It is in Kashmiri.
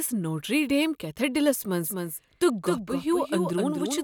کس نوٹری ڈیم کیتھیڈرلس منٛز، تہٕ گۄپِھہ ہِیو اندرون ؤچھتھ